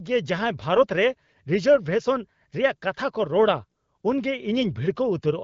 ᱜᱮ ᱡᱟᱦᱟᱭ ᱵᱷᱟᱨᱚᱛ ᱨᱮ ᱨᱤᱡᱟᱨᱵᱷᱮᱥᱚᱱ ᱨᱮᱭᱟᱜ ᱠᱟᱛᱷᱟ ᱠᱚ ᱨᱚᱲᱟ ᱩᱱᱜᱮ ᱤᱧᱤᱧ ᱵᱷᱤᱲᱠᱟᱹᱣ ᱩᱛᱟᱹᱨᱚᱜᱼᱟ